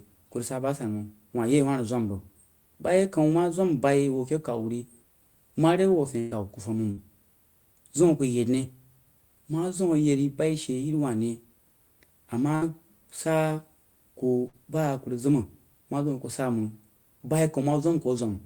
ku rig sa ba san məng wa ya rig zwəm bəg bayi akawuh ma zwəm bayi ake kawu wuri mare wu asein kawu ku fam wu məng ma zam a ku yed ne ma zəm yeri bayi she ne a ma sa ku ba ku rig zim ma zim wu ku ba məng bayi akawuh ma zwəm ku zwəm